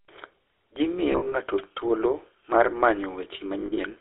Gimiyo ng'ato thuolo mar manyo weche manyien